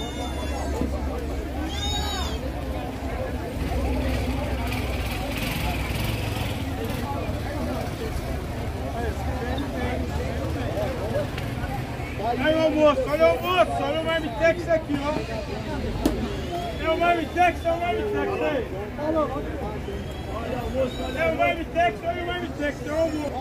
moço, olha o almoço, olha o Marmitex aqui, ó. É o Marmitex, é o Marmitex aí. Olha o moço, olha o Marmitex, olha o Marmitex, é o moço.